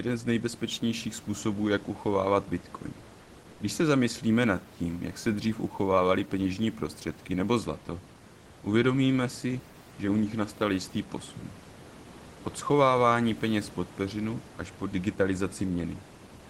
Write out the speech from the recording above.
jeden z nejbezpečnějších způsobů, jak uchovávat Bitcoin. Když se zamyslíme nad tím, jak se dřív uchovávaly peněžní prostředky nebo zlato, uvědomíme si, že u nich nastal jistý posun. Od schovávání peněz pod peřinu až po digitalizaci měny.